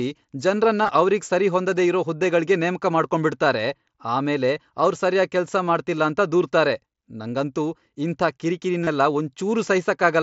ಜನ್ರನ್ನ ಅವ್ರಿಗ್ ಸರಿಹೊಂದದೇ ಇರೋ ಹುದ್ದೆಗಳ್ಗೆ ನೇಮಕ ಮಾಡ್ಕೊಂಡ್ಬಿಡ್ತಾರೆ, ಆಮೇಲೆ ಅವ್ರ್ ಸರ್ಯಾಗ್ ಕೆಲ್ಸ ಮಾಡ್ತಿಲ್ಲ ಅಂತ ದೂರ್ತಾರೆ, ನಂಗಂತೂ ಇಂಥ ಕಿರಿಕಿರಿನೆಲ್ಲ ಒಂಚೂರೂ ಸಹಿಸಕ್ಕಾಗಲ್ಲ.